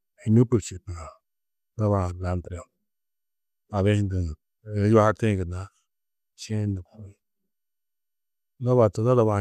Hîmmi, doba-ã ni landiri abi hundu ni, yunu yuhatĩ gunna šiĩ naari. Doba-ã, tudo doba-ã